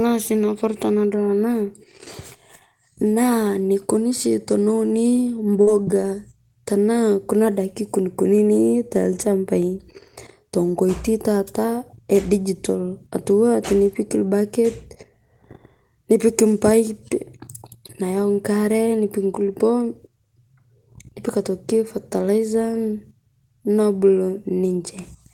sii napaaru tana dool ana naa neukoni shii tene uuni mbogaa tana kuna ndaaki nkunini te lchambai, to nkotei tataa e dijital atua tinipiik ilbaket, nipiik mbaiip nayau nkaare, nipiik nkulupoo, nipiik aitokii fertilizer nobuluu ninchee.